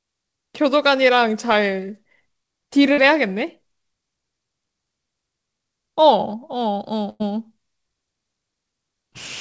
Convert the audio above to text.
교도관이랑 잘 딜을 해야겠네? 어, 어, 어, 어.